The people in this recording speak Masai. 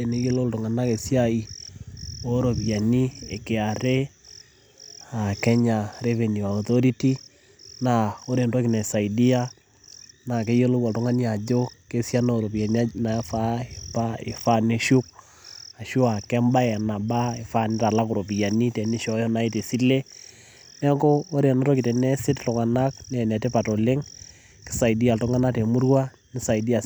teneyiolo ltunganak iropiyiani e KRA aa kenya revenue authority naa keyiiolou entoki naisaidia, keyiolou oltugani ajo kesiana ooropiyiani ifaa neshuk. ashu kebae nabaa ifaa nitalaku iropiyiani tenishooyo naaji te sileneeku ore entoki teneesi iltunganak, kisaidia iltunganak te murua nisaidia